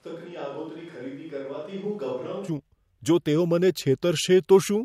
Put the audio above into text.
પુસ્તકની આગોતરી ખરીદી કરવાથી હું ગભરાઉં છું, જો તેઓ મને છેતરશે તો શું?